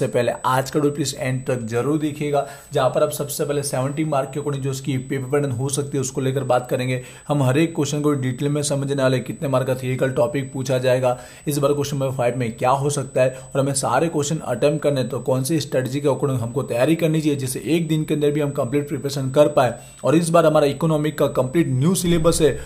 पहले आज का डो प्लीज एंड तक जरूर देखिएगा जहाँ पर आप सबसे पहले सेवेंटी मार्क के अकॉर्डिंग जो उसकी पेपर पैटर्न हो सकती है उसको लेकर बात करेंगे हम हर एक क्वेश्चन को डिटेल में समझने वाले कितने मार्क का थियरिकल टॉपिक पूछा जाएगा इस बार क्वेश्चन नंबर फाइव में क्या हो सकता है और हमें सारे क्वेश्चन अटैम्प्ट करने तो कौन सी स्ट्रेटजी के अकॉर्डिंग हमको तैयारी करनी चाहिए जिससे एक दिन के अंदर भी हम कंप्लीट प्रिपरेशन कर पाए और इस बार हमारा इकोनॉमिक का कंप्लीट न्यू सिलेबस है